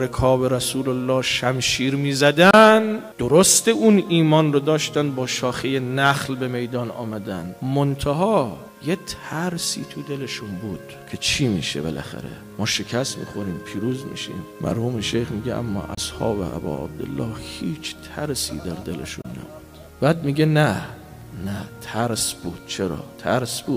رکاب رسول الله شمشیر میزدن درست اون ایمان رو داشتن با شاخه نخل به میدان آمدن منتها یه ترسی تو دلشون بود که چی میشه بالاخره ما شکست میخوریم پیروز میشیم مرحوم شیخ میگه اما اصحاب عبا عبدالله هیچ ترسی در دلشون نبود بعد میگه نه نه ترس بود چرا ترس بود